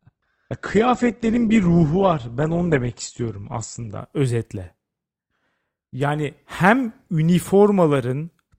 kıyafetlerin bir ruhu var. Ben onu demek istiyorum aslında özetle. Yani hem üniformaların,